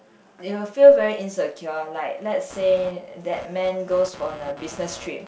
you'll feel very insecure like let's say that man goes on a business trip